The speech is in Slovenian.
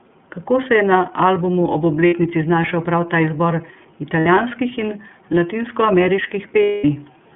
Kako se je na albumu ob obletnici znašel prav ta izbor italijanskih in latinskoameriških pesmi?